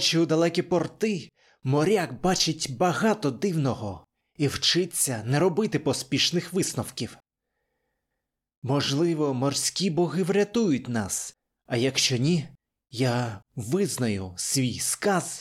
у далекі порти, моряк бачить багато дивного і вчиться не робити поспішних висновків. Можливо, морські боги врятують нас, а якщо ні, я визнаю свій сказ